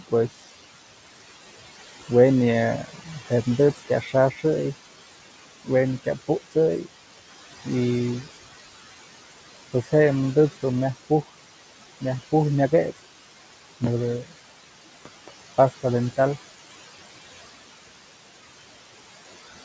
pues we'en yë tët's kya xaxëy, we'en kya put'sëy y pues je'e tët's dun myaj pujy myaj puj jet'sëp mëdë pasta dental.